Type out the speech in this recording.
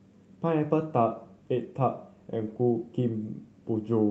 Pineapple Tart egg tart and kueh